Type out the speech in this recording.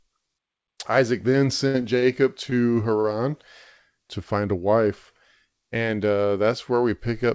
Isaac then sent Jacob to Haran to find a wife. And uh, that's where we pick up